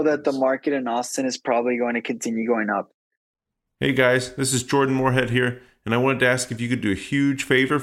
that the market in Austin is probably going to continue going up. Hey guys, this is Jordan Moorhead here, and I wanted to ask if you could do a huge favor